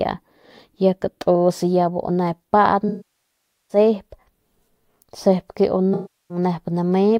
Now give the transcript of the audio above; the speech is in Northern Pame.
ya katus ya bu ne paan sep sep ke u nau nep namip